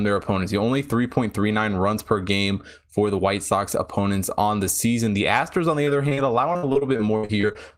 their opponents. The only 3.39 runs per game for the White Sox opponents on the season. The Astros, on the other hand, allowing a little bit more here,